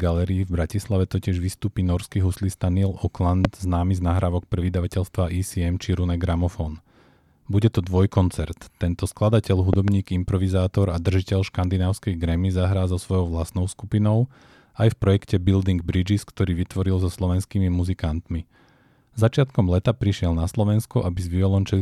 galerii v Bratislave totiž vystúpi norský huslista Neil Okland, známy z nahrávok pre vydavateľstva ECM či Rune Gramofón. Bude to dvojkoncert. Tento skladateľ, hudobník, improvizátor a držiteľ škandinávskej Grammy zahrá so svojou vlastnou skupinou – aj v projekte Building Bridges, ktorý vytvoril so slovenskými muzikantmi. Začiatkom leta prišiel na Slovensko, aby s violončelistom